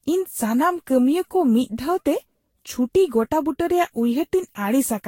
ᱤᱧ ᱥᱟᱱᱟᱢ ᱠᱟᱹᱢᱤᱭᱟᱹ ᱠᱚ ᱢᱤᱫ ᱫᱷᱟᱣ ᱛᱮ ᱪᱷᱩᱴᱤ ᱜᱚᱴᱟᱵᱩᱴᱟᱹ ᱨᱮᱭᱟᱜ ᱩᱭᱦᱟᱹᱨ ᱛᱮᱧ ᱟᱹᱲᱤᱥ